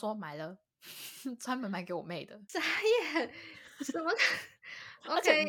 说买了，专门买给我妹的。哎耶，什么？而且你知